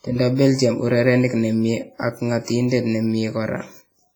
Tindo Belgium urerenik nemie ak ng'atindet nimie koraa